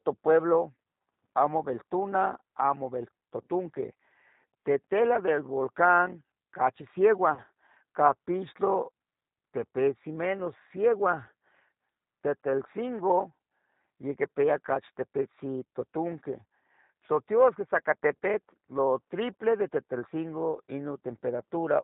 topueblo amo vel tona amo vel totunquih. Tetela del Volcán ocachi sieua, Capixtloh tepetzin menos sieua, Tetelsingo yeh quipia ocachi tipetzin tutunqui, tla tiasqueh Zacatepet lo triple de Tetelsingo ino temperatura